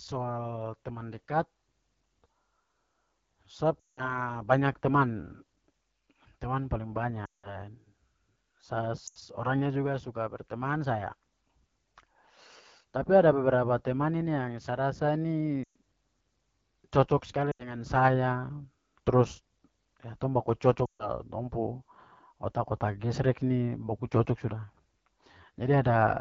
soal teman dekat, saya punya banyak teman, teman paling banyak saya. Saya orangnya juga suka berteman saya. Tapi ada beberapa teman ini yang sa rasa ini cocok sekali dengan saya, terus, ya tong baku cocok lah. Tong pu otak-otak gesrek ni baku cocok sudah. Jadi ada